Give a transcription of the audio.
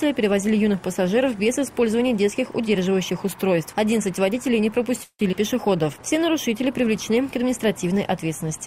перевозили юных пассажиров без использования детских удерживающих устройств. 11 водителей не пропустили пешеходов. Все нарушители привлечены к административной ответственности.